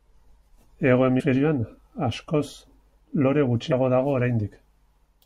Hego Hemisferioan askoz lore gutxiago dago oraindik.